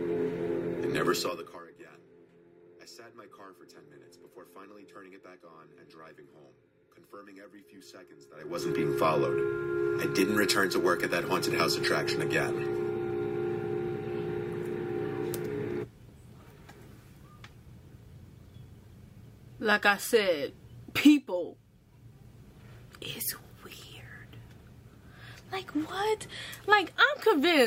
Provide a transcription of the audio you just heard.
I never saw the car again. I sat in my car for 10 minutes before finally turning it back on and driving home, confirming every few seconds that I wasn't being followed. I didn't return to work at that haunted house attraction again. like I said, people is like what? Like I'm convinced